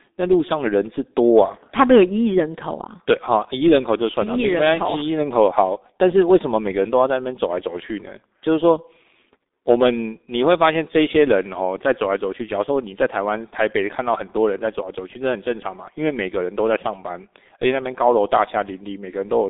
那路上的人是多啊，他们有一亿人口啊，对哈，一亿人口就算了，每个人一亿人口好，但是为什么每个人都要在那边走来走去呢？就是说。我们你会发现这些人哦，在走来走去。假如说你在台湾台北看到很多人在走来走去，这很正常嘛，因为每个人都在上班，而且那边高楼大厦林立，每个人都有